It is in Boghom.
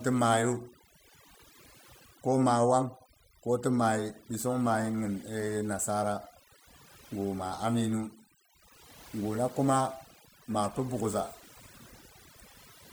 ti maiyu ko man wang ko ti maiy ɓisung maiy nasara gu ma aminu, gu na kuma ma pi buugh za,